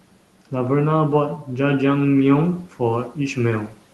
Laverna bought Jajangmyeon for Ishmael